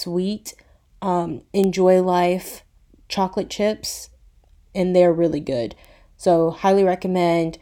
sweet um, Enjoy Life chocolate chips, and they're really good. So, highly recommend